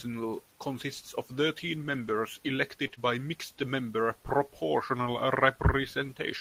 council consists of thirteen members elected by mixed-member proportional representation.